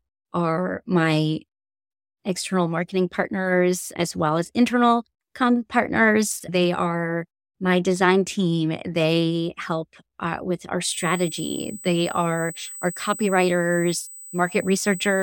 are my external marketing partners as well as internal com partners. They are my design team. They help uh, with our strategy. They are our copywriters, market researchers.